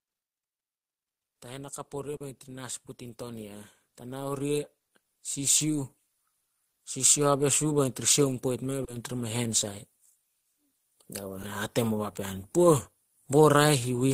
ta hen hakap oria benit mu na sin pu tin ton i eh. Ta nao ria, sisiuh, sisiuh habesu be nit ri sioung poit meh be nit ri me hen sai. Hate mo papean, "Puoh, bo raeh yu